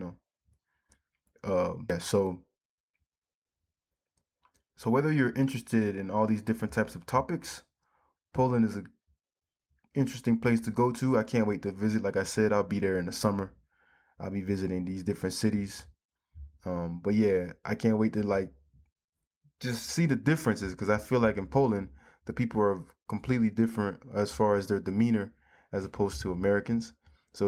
know. Uh, yeah, so so whether you're interested in all these different types of topics, Poland is an interesting place to go to. I can't wait to visit. Like I said, I'll be there in the summer. I'll be visiting these different cities. Um, but yeah, I can't wait to like just see the differences because I feel like in Poland the people are completely different as far as their demeanor as opposed to Americans. So